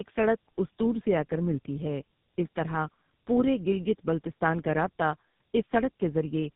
سڑک استور سے آکر ملتی ہے اس طرح پورے گلگت بلستان کا رابطہ اس سڑک کے ذریعے